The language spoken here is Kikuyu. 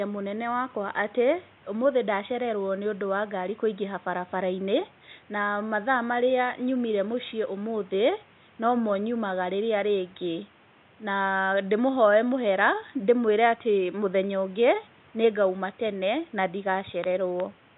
mũnene wakwa atĩ, ũmũthĩ ndacererwo nĩ ũndũ wa ngari kũingĩha barabara-inĩ na mathaa marĩa nyumire mũciĩ ũmũthĩ, no mo nyumaga rĩrĩa rĩngĩ na ndĩ mũhoe mũhera, ndĩmwĩre atĩ mũthenya ũngĩ nĩ ngauma tene na ndigacererwo.